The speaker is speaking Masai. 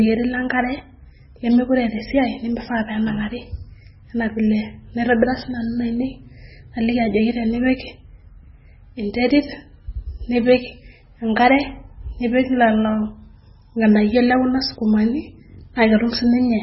ljirikieti lenkare lemekute eata esiai nimifaa peenangari anaa file naitobira sinanu lainiei naliki ajoki tenipik enterit nipik enkare, nipik lolo nganayio lekuna sukumani na ketum sininye